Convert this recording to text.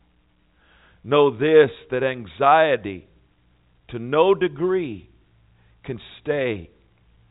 Know this that anxiety to no degree can stay